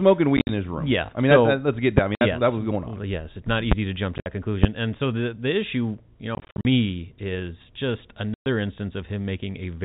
smoking weed in his room. Yeah, I mean, so, that, that, let's get down. I mean, yes, that was going on. Yes, it's not easy to jump to that conclusion. And so the the issue, you know, for me is just another instance of him making a